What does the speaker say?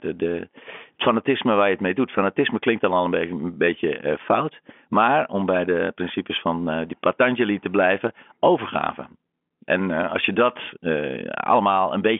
de, de, het fanatisme waar je het mee doet. Fanatisme klinkt dan al een beetje, een beetje eh, fout. Maar om bij de principes van eh, die Patanjali te blijven, overgave. En als je dat allemaal een beetje